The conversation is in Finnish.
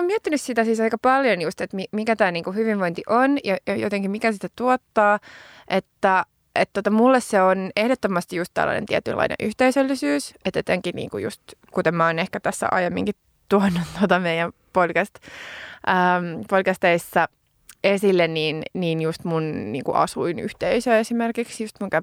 miettinyt sitä siis aika paljon just, että mikä tämä niinku hyvinvointi on ja, ja jotenkin mikä sitä tuottaa. Että et tota, mulle se on ehdottomasti just tällainen tietynlainen yhteisöllisyys. Että etenkin niinku just, kuten mä oon ehkä tässä aiemminkin tuonut tuota meidän podcast, ähm, podcasteissa – esille, niin, niin just mun niin kuin asuinyhteisö esimerkiksi, just mun